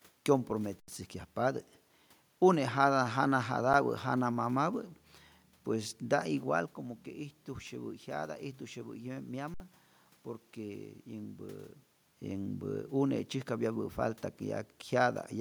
kyomprometetzäjkyajpatä, une jata jana jatapä jana mamapä pues nta igual como que ijtusyepä' jyata' ijtusyepä' yä myama, por que yänhpä yänhpä une' tzyäjkapyapä' falta yak jyata